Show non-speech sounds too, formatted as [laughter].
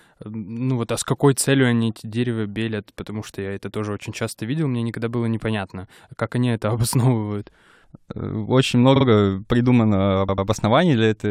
ну вот, а с какой целью они эти деревья белят? Потому что я это тоже очень часто видел, мне никогда было непонятно, как они это [laughs] обосновывают. Э, очень много придумано обоснований для,